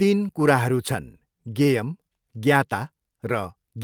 तिन कुराहरू छन् ज्ञेयम्, ज्ञाता र